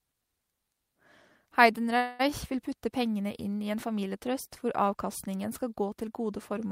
Heidenreich vil putte pengene inn i en familietrust, hvor avkastningen skal gå til gode formål.